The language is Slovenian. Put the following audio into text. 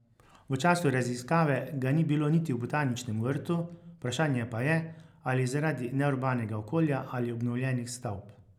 V času raziskave ga ni bilo niti v Botaničnem vrtu, vprašanje pa je, ali zaradi neurbanega okolja ali obnovljenih stavb.